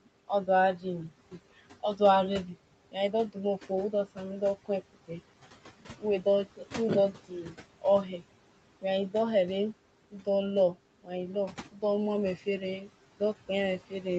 wil do fuon kugbe will dor di ohe wel ghai do hel re udo lor welgha lor udor mua mel yeran wil der